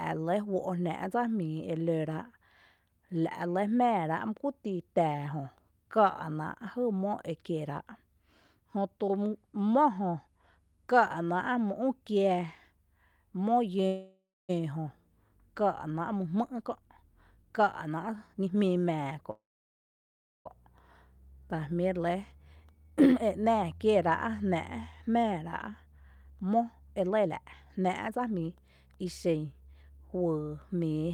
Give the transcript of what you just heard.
re lɇ juó’ jnⱥⱥ’ dsa jmíi e lerá’, la’ re lɇ jmⱥⱥ rá’ mý kuyy tii tⱥⱥ jö káa’ ná’ la jy mó ekiera’ jötu mó jö káa’ ná’ mý üü kiⱥⱥ mó yǿǿ jö káa’ náa’ mý jmý’ kö’, káa’ ná’ ñijmí mⱥⱥ kö’ ta jmí’ re lé e ‘naa kie’ jnⱥⱥ’ jmaará’ mó ele la’ jnⱥⱥ’ dsa jmíi ixen juyy jmíi